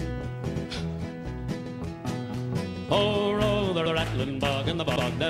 rattling bog and the bog